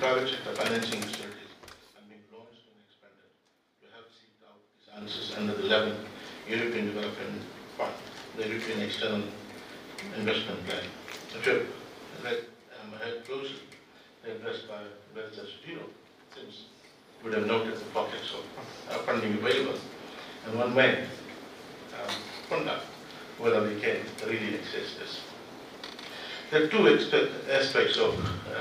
private sector financing facilities are being launched and expanded to help seek out these answers under the 11th European Development Fund, the European External Investment Plan. Sure, you read um, ahead closely, addressed by Mr. Sujiro, since would have noted the pockets of uh, funding available. And one may um, uh, wonder whether we can really access this. There are two aspects of uh,